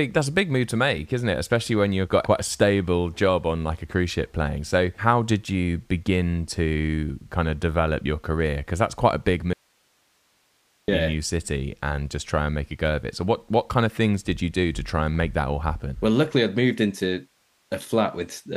big that's a big move to make, isn't it? Especially when you've got quite a stable job on like a cruise ship playing. So, how did you begin to kind of develop your career? Because that's quite a big move, yeah. new city and just try and make a go of it. So, what what kind of things did you do to try and make that all happen? Well, luckily, I'd moved into a flat with